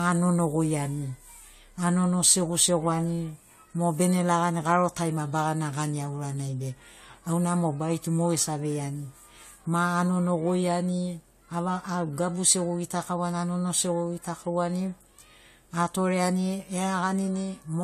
ganono guiani ganono seguseguani mo bene lagani garo tai ma bagana gania uranai be auna mo bait u mogesina aveiani ma anono guiani ava agabu segu anono segu gitakauani atoreani eraganini mo